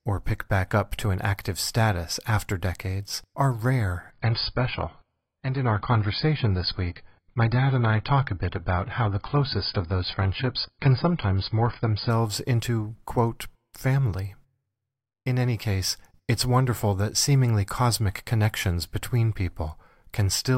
or pick back up to an active status after decades, are rare and special. And in our conversation this week, my dad and I talk a bit about how the closest of those friendships can sometimes morph themselves into, quote, family. In any case, it's wonderful that seemingly cosmic connections between people can still